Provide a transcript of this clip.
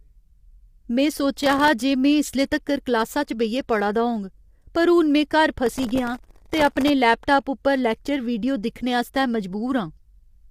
में सोचेआ हा जे में इसले तक्कर क्लासा च बेहियै पढ़ा दा होङ, पर हून में घर फसी गेआं ते अपने लैपटाप उप्पर लैक्चर वीडियो दिक्खने आस्तै मजबूर आं।